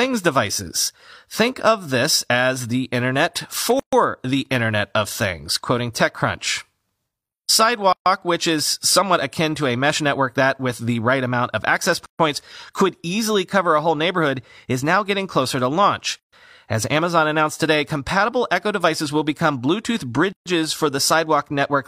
Things devices. Think of this as the internet for the Internet of Things, quoting TechCrunch. Sidewalk, which is somewhat akin to a mesh network that, with the right amount of access points, could easily cover a whole neighborhood, is now getting closer to launch. As Amazon announced today, compatible Echo devices will become Bluetooth bridges for the Sidewalk network